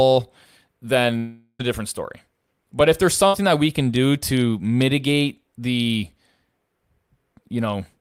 then different story. But if there's something that we can do to mitigate the you know,